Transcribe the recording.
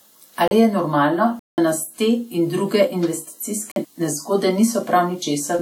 Ali je normalno, da nas te in druge investicijske nezgode niso prav ničesar